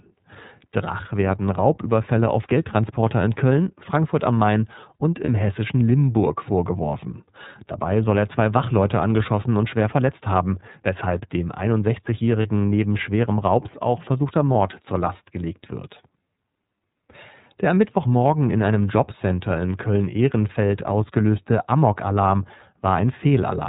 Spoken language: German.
Drach werden Raubüberfälle auf Geldtransporter in Köln, Frankfurt am Main und im hessischen Limburg vorgeworfen. Dabei soll er zwei Wachleute angeschossen und schwer verletzt haben, weshalb dem 61-Jährigen neben schwerem Raubs auch versuchter Mord zur Last gelegt wird. Der am Mittwochmorgen in einem Jobcenter in Köln-Ehrenfeld ausgelöste Amok-Alarm war ein Fehlalarm.